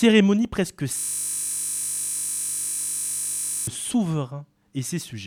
cérémonie presque souverain et ses sujets.